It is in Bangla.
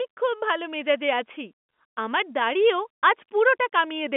খুব ভালো মেজাজে আছি। আমার দাড়িও আজ পুরোটা কামিয়ে